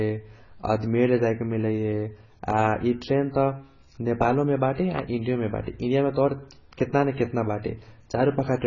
अदमीयो लेजाएके मिलैये, आ इ ट्रेन त नेपालोमे बाटे आ इंडियामे बाटे । इंडियामे त और केतना न केतना बाटे, चारुपाखा